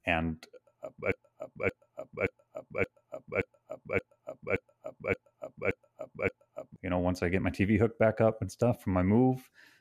and uh, you know, once I get my TV hooked back up and stuff from my move,